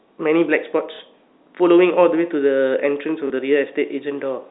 many black spots following all the way to the entrance of the real estate agent door